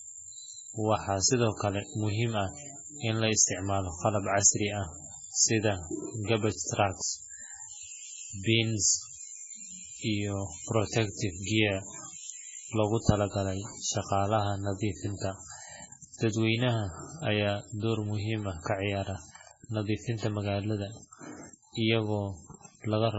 waxaa sidokale muhiim ah in la isticmaalo qalab casri ah sida garbage tracks, beans and protective gear, loga tala galay shaqalaha nadiifinta, dad weynaha aya door muhiim ah kaciyaara nadiifinta magalada iyago laga